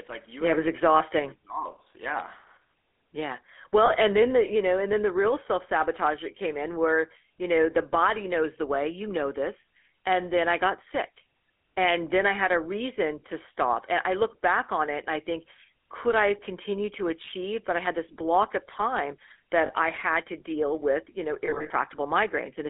it's like you. Yeah, it was exhausting. Results. Yeah. Yeah. Well, and then the, you know, and then the real self sabotage that came in where, you know, the body knows the way, you know this. And then I got sick. And then I had a reason to stop. And I look back on it and I think, could I continue to achieve? But I had this block of time that I had to deal with, you know, irretractable migraines. And